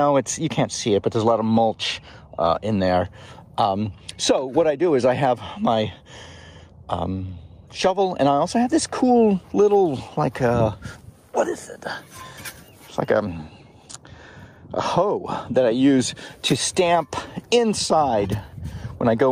now, it's you can't see it, but there's a lot of mulch uh, in there. Um, so what I do is I have my um, shovel, and I also have this cool little, like, uh, what is it? It's like a, um, a hoe that I use to stamp inside when I go